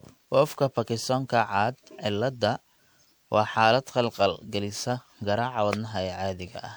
Wolffka Parkinsonka caad cilaada waa xaalad khalkhal gelisa garaaca wadnaha ee caadiga ah (arrhythmia).